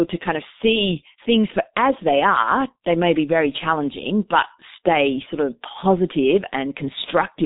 to kind of see things for as they are. They may be very challenging, but stay sort of positive and constructive